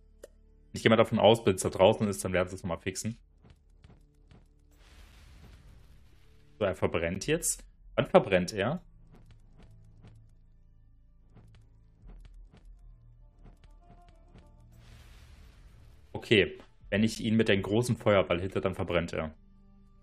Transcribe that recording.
Ich gehe mal davon aus, bis es da draußen ist, dann werden sie es nochmal fixen. So, er verbrennt jetzt. Wann verbrennt er? Okay, wenn ich ihn mit einem großen Feuerball hitte, dann verbrennt er.